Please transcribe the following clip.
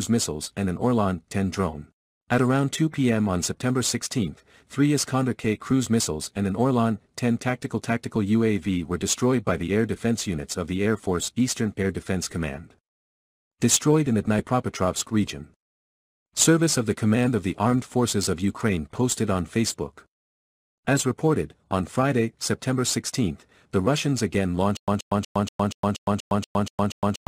missiles and an Orlan-10 drone. At around 2 p.m. on September 16, three Iskander K cruise missiles and an Orlan-10 tactical tactical UAV were destroyed by the air defense units of the Air Force Eastern Air Defense Command. Destroyed in the Dnipropetrovsk region. Service of the Command of the Armed Forces of Ukraine posted on Facebook. As reported, on Friday, September 16, the Russians again launched